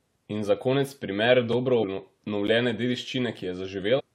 In za konec primer dobro obnovljene dediščine, ki je zaživela?